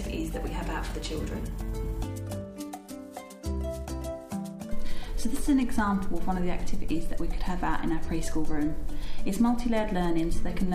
activities that we have out for the children. So this is an example of one of the activities that we could have out in our preschool room. It's multi-layered learning so they can